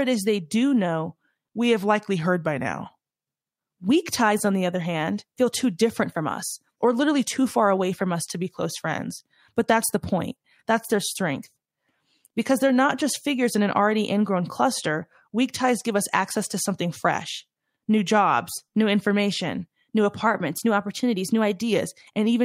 it is they do know, we have likely heard by now. Weak ties, on the other hand, feel too different from us or literally too far away from us to be close friends. But that's the point. That's their strength. Because they're not just figures in an already ingrown cluster, weak ties give us access to something fresh, new jobs, new information, new apartments, new opportunities, new ideas, and even